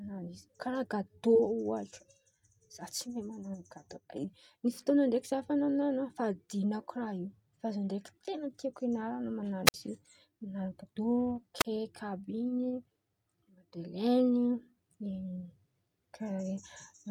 karàha gatô ohatra za tsy mahay man̈ano gatô be! Nisy fotoan̈a ndraiky za efa nan̈ano fa adin̈ako raha io fa Zao ndraiky ten̈a tiako ianaran̈a man̈ano izy io, man̈ano gatô, kaiky àby in̈y, madeleny, karàha in̈y